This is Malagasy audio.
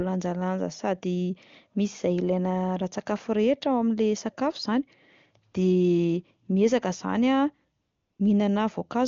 voalanjalanja sady misy zay ilaina ara-tsakafo rehetra ao amin'le sakafo 'zany, de miezaka zany a mihinana voankazo